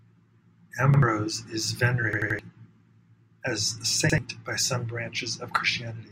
Ambrose is venerated as a saint by some branches of Christianity.